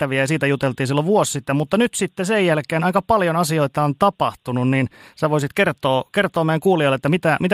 ja siitä juteltiin silloin vuosi sitten, mutta nyt sitten sen jälkeen aika paljon asioita on tapahtunut, niin sä voisit kertoa, kertoa meidän kuulijoille, että mitä, mitä